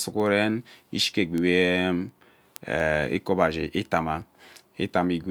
sughureen ishi egbi we ee ikoba shi itama itama igwe